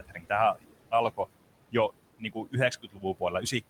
Gathering, tämä alkoi jo niinku 90-luvun puolella,